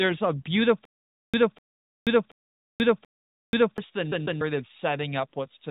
there's a beautiful just the narrative setting up what's to